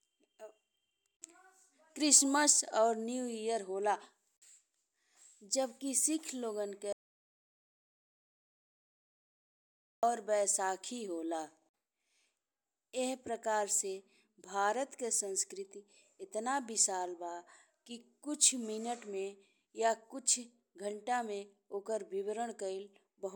Christmas और new year होला, जबकि सिख लोगन के और बैसाखी होला। एह प्रकार से भारत के संस्कृति इतना विशाल बा कि कुछ मिनट में या कुछ घण्टा में ओकर विवरण कहिल